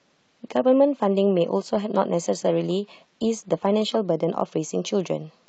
government funding may also not necessarily ease the financial burden of raising children